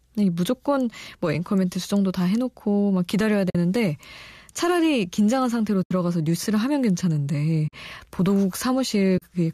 무조건 뭐 앵커멘트 수정도 다 해놓고 막 기다려야 되는데 차라리 긴장한 상태로 들어가서 뉴스를 하면 괜찮은데 보도국 사무실 그게